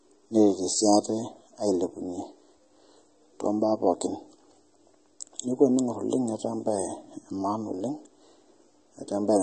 ,neretie sii ate ailepunye too mbaa pookin, neaku eniing]or oleng etaa embaye emaana oleng, etaaembaye